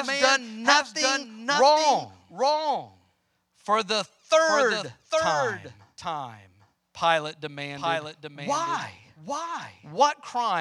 man has done nothing wrong. For the third time, Pilate demanded, Why?